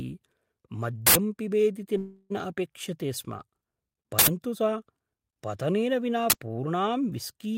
मद्यं पिबेदिति न अपेक्ष्यते स्म, परन्तु सा पतनेन विना पूर्णां